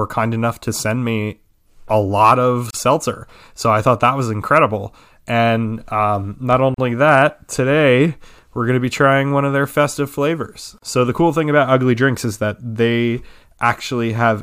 were kind enough to send me a lot of seltzer. So I thought that was incredible. And um, not only that, today we're going to be trying one of their festive flavors. So the cool thing about Ugly Drinks is that they actually have